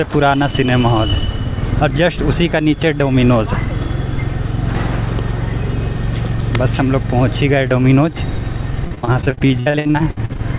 पुराना cinema hall है और जस्ट उसी का नीचे डोमिनोज है बस हम लोग पहुँच ही गए डोमिनोज वहाँ से पिज़्ज़ा लेना है